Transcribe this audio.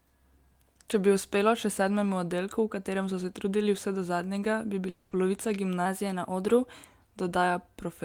Če bi uspelo še sedmemu oddelku, v katerem so se trudili vse do zadnjega, bi polovica gimnazije na odru, dodaja